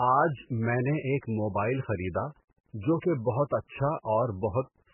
آج میں نے ایک موبائل خریدا جو کہ بہت اچھا اور بہت